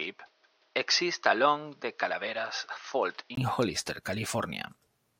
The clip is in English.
exists along the Calaveras fault in Hollister, California.